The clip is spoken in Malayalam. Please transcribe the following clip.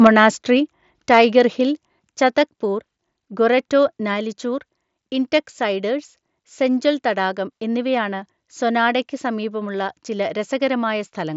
മൊണാസ്ട്രി, ടൈഗർ ഹിൽ, ചതക്പൂർ, ഗോറെറ്റോ നാലിചൂർ, ഇൻടെക് സെഡേഴ്‌സ്, സെഞ്ചൽ തടാകം എന്നിവയാണ് സോനാഡയ്ക്ക് സമീപമുള്ള ചില രസകരമായ സ്ഥലങ്ങൾ.